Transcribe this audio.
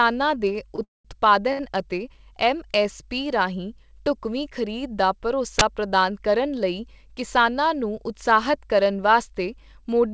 ਕਿਸਾਨਾਂ ਦੇ ਉਤਪਾਦਨ ਅਤੇ ਐੱਮ ਐੱਸ ਪੀ ਰਾਹੀਂ ਢੁੱਕਵੀਂ ਖ਼ਰੀਦ ਦਾ ਭਰੋਸਾ ਪ੍ਰਦਾਨ ਕਰਨ ਲਈ ਕਿਸਾਨਾਂ ਨੂੰ ਉਤਸ਼ਾਹਤ ਕਰਨ ਵਾਸਤੇ ਮੋਢੇ